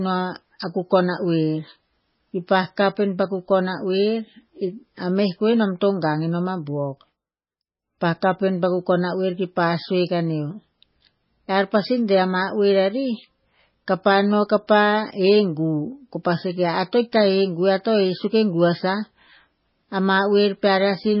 no a kukon a oer. Kipa kap en a kukon a oer, a meh ko nam to gang nom a buok. Pa kap en a kukon a oer kipa sue kaneo, ear pasi deh ama oer ari kapa no kapa he gu. Ko pa sue ke ya, ar to ikta he gu. Ear to he suk e gu a sa, ama oer pear ear si